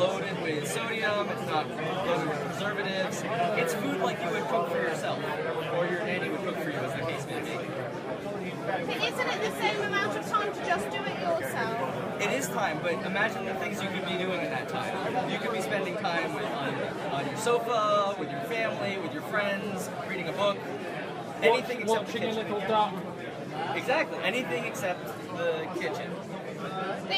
loaded with sodium, it's not loaded with preservatives. It's food like you would cook for yourself, or your nanny would cook for you, as the case may be. But isn't it the same time, but imagine the things you could be doing in that time. You could be spending time with, on, on your sofa, with your family, with your friends, reading a book, anything Watch, except watching a little Exactly, anything except the kitchen.